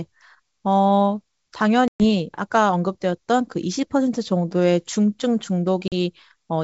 어, 당연히 아까 언급되었던 그 20% 정도의 중증 중독이 어,